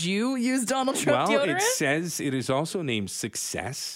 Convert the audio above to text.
you use Donald Trump well, deodorant? it says it is also named Success.